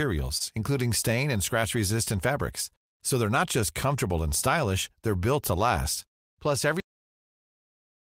materials, including stain and scratch resistant fabrics. So they're not just comfortable and stylish, they're built to last. Plus, every